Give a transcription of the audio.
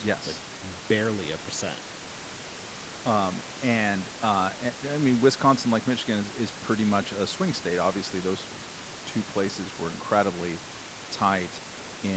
yes. like barely a percent. Um, and uh, I mean, Wisconsin, like Michigan, is, is pretty much a swing state. Obviously, those two places were incredibly tight